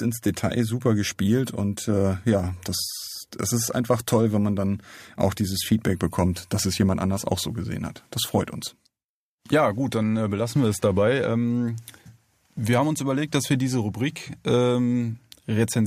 ins Detail super gespielt und äh, ja, das es ist einfach toll, wenn man dann auch dieses Feedback bekommt, dass es jemand anders auch so gesehen hat. Das freut uns. Ja, gut, dann äh, belassen wir es dabei. Ähm, wir haben uns überlegt, dass wir diese Rubrik ähm, Rezensionen